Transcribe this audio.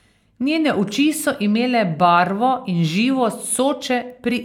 Njene oči so imele barvo in živost Soče pri